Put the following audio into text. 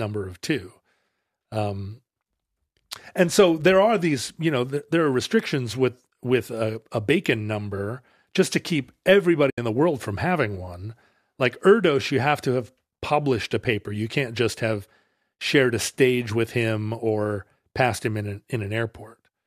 number of two. Um, and so there are these, you know, th- there are restrictions with with a, a bacon number just to keep everybody in the world from having one. Like Erdos, you have to have published a paper. You can't just have shared a stage with him or passed him in an, in an airport.